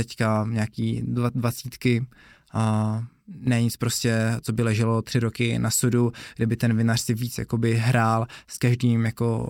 teďka nějaký dva, dvacítky, uh, ne nic prostě, co by leželo tři roky na sudu, kde by ten vinař si víc jakoby hrál s každým jako